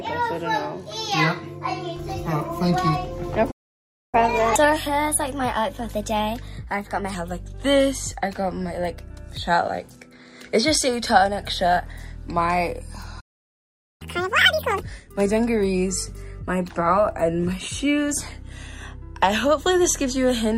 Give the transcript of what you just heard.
glass, I don't know. Yeah. Oh, thank you. No problem. So here's like my outfit of the day. I've got my hair like this. I got my like shirt like it's just a turtleneck shirt. My kind of what are these called? My dungarees, my belt, and my shoes. I hopefully this gives you a hint